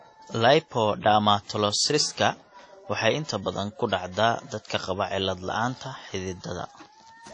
Lipodermatosclerosiska waxay inta badan ku dhacdaa dadka qaba cillad la'aanta xididdada.